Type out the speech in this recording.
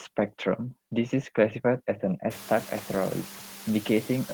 spectrum this is classified as an S-type asteroid, indicating a